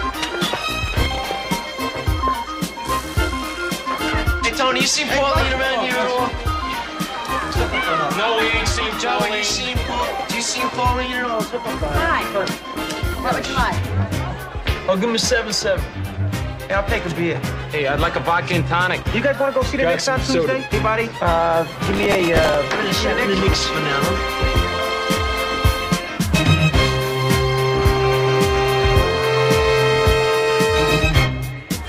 Tony, you seen Pauline around here at all? No, we ain't seen Joey. You seen Do you see Pauline at all? Hi. What would you like? Oh, give me seven seven. Hey, I'll take a beer. Hey, I'd like a vodka and tonic. You guys want to go see the Got Knicks on Tuesday? Anybody? Uh, give me a uh, mix for now.